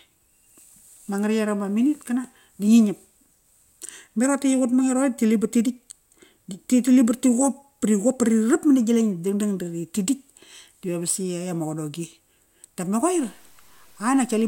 Ma ngarietk ama minit kana, da ngi ngiap. Me roqote i yi qut mange roqori nitk ti libar ti ditk nitk ti libar ti qop ba ri qop ba ri rarap mani gileng dangdang da ri ditk, dive was sa yey ama qanoqi. Dap me qoir, a nak ya libar